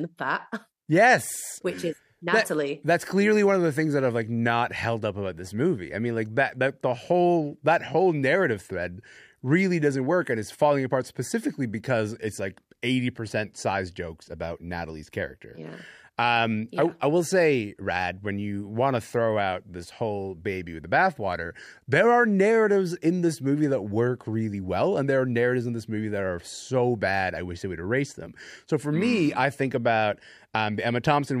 fat. Yes. Which is Natalie. That, that's clearly one of the things that I've like not held up about this movie. I mean, like that that the whole that whole narrative thread really doesn't work and it's falling apart specifically because it's like 80% size jokes about Natalie's character. Yeah. Um, yeah. I, I, will say, Rad, when you want to throw out this whole baby with the bathwater, there are narratives in this movie that work really well, and there are narratives in this movie that are so bad, I wish they would erase them. So for mm. me, I think about um, the Emma Thompson